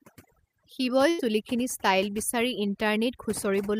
শিৱই চুলিখিনি ষ্টাইল বিচাৰি ইণ্টাৰনেট খুচৰিবলৈ